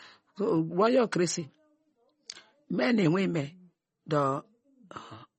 ubo yor kirese me nu iwinme dor